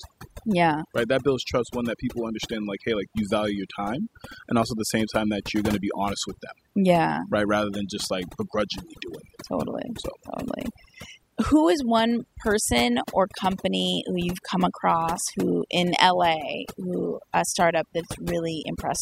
Yeah. Right. That builds trust. One that people understand, like, hey, like you value your time, and also at the same time that you're going to be honest with them. Yeah. Right. Rather than just like begrudgingly doing it. Totally. You know? So totally. Who is one person or company who you've come across who in LA, who a startup that's really impressed